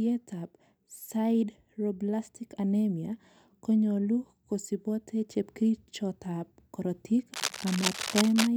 sideroblastic anemia konyolu kosibote chepkerichotab korotik amat koe